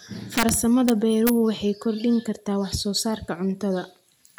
Farsamada beeruhu waxay kordhin kartaa wax soo saarka cuntada.